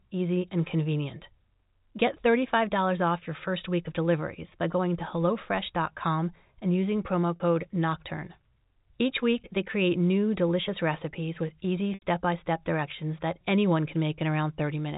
easy, and convenient. Get $35 off your first week of deliveries by going to HelloFresh.com and using promo code Nocturne. Each week, they create new delicious recipes with easy step by step directions that anyone can make in around 30